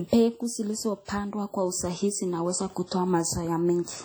Mbegu zilizopandwa kwa usahihi zinaweza kutoa mazao mengi.